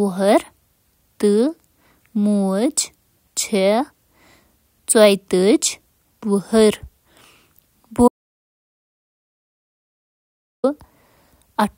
وُہُر، موج، پانٛژتٲجی، بوےُ